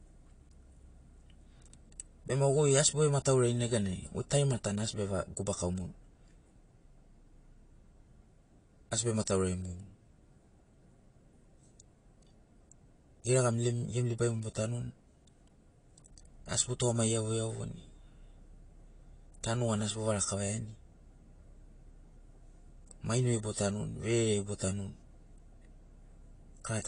Bema goi asi bo vematauraini. neganai tarimatana asi be gubakaumuni. asi bema tauraimuni geregamu gemu libai mogo bo tanuni asi bo tugamagi iauvo iauvoni ta nugana asi bovaga lakvaiani maino ai bo. tanuni verere ai botanuni karata